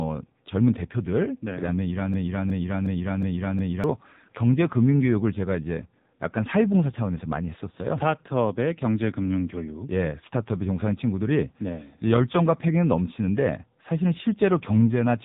뭐 젊은 대표들 네. 그다음에 일하는 상대로 경제 금융 교육을 제가 이제 약간 사회봉사 차원에서 많이 했었어요. 스타트업의 경제 금융 교육. 예, 스타트업에 종사하는 친구들이 네. 열정과 패기는 넘치는데 사실은 실제로 경제나